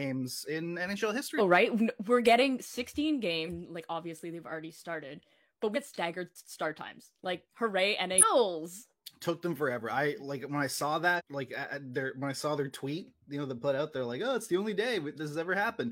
games in NHL history right? We're getting 16 games, and like obviously they've already started, but get staggered start times. Like, hooray, NHL. skills. Took them forever. I like when I saw that like their when I saw their tweet, you know, they put out there like, "Oh, it's the only day this has ever happened."